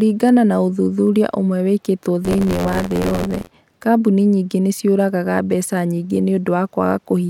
Kũringana na ũthuthuria ũmwe wĩkĩtwo thĩinĩ wa thĩ yothe, kambuni nyingĩ nĩ ciũragaga mbeca nyingĩ nĩ ũndũ wa kwaga